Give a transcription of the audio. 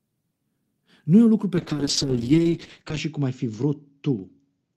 Nu e un lucru pe care să-l iei ca și cum ai fi vrut tu,